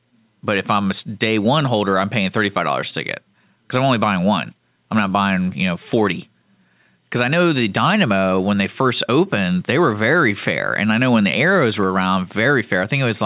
but if I'm a day one holder, I'm paying thirty five dollars a ticket because I'm only buying one. I'm not buying, you know, 40. Because I know the Dynamo, when they first opened, they were very fair. And I know when the Aeros were around, very fair. I think it was